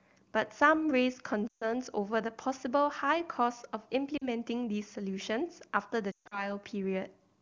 but some raised concerns over the possible high costs of implementing these solutions after the trial period